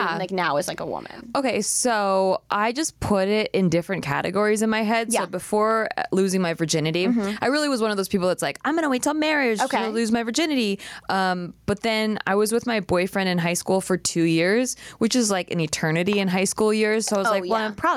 to, like now is like a woman okay so i just put it in different categories in my head yeah. so before uh, losing my virginity mm-hmm. i really was one of those people that's like i'm gonna wait till marriage okay. to lose my virginity um, but then i was with my boyfriend in high school for two years which is like an eternity in high school years so i was oh, like well yeah. i'm probably